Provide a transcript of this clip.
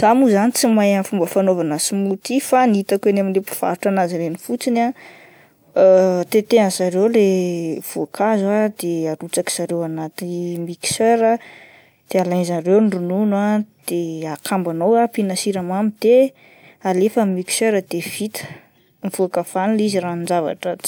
Zah mo zany tsy mahay ny fomba fanaovana smoothie fa ny hitako eny amin'ilay mpivarotra anazy reny fotsiny ah tetehany zareo ilay voankazo ah de arotsaky zareo anaty mixer ah de alainy zareo ny ronono ah de akambana ao, ampiana siramamy de alefa ny mixer de vita, mivoaka avy any ilay izy ranon-javatra tsy